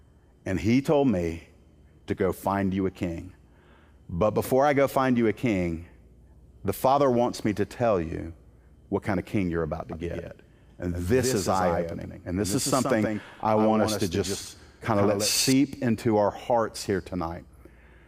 and he told me to go find you a king. But before I go find you a king, the Father wants me to tell you what kind of king you're about to get. And this is eye opening. And this is something I want us to just kind of let seep into our hearts here tonight.